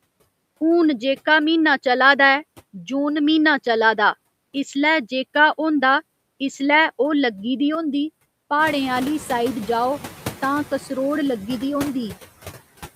हून जेह्का म्हीना चला दा ऐ जून म्हीना चला दा इसलै जेह्का होंदा इसलै ओह् लग्गी दी होंदी प्हाड़ें आह्‌ली साइ़ड जाओ तां कसरोड़ लग्गी दी होंदी